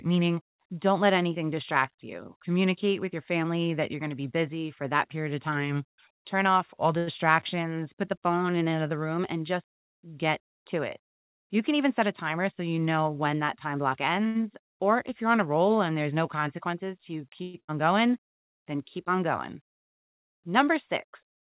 meaning don't let anything distract you. Communicate with your family that you're going to be busy for that period of time. Turn off all distractions, put the phone in another room, and just get to it. You can even set a timer so you know when that time block ends. Or if you're on a roll and there's no consequences to keeping on going, then keep on going. Number six,